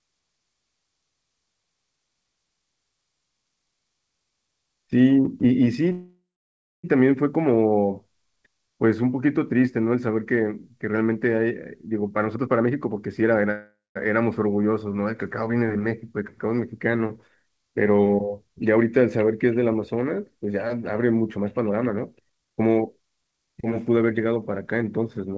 Sí, y, y sí, también fue como, pues un poquito triste, ¿no? El saber que, que realmente hay, eh, digo, para nosotros, para México, porque sí era, era- éramos orgullosos, ¿no? El cacao viene de México, el cacao es mexicano, pero ya ahorita el saber que es del Amazonas, pues ya abre mucho más panorama, ¿no? Como, ¿Cómo pudo haber llegado para acá entonces, no?